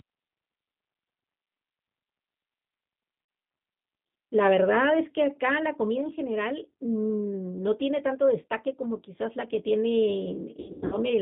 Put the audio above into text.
La verdad es que acá la comida en general mm, no tiene tanto destaque como quizás la que tiene en, en Colombia y en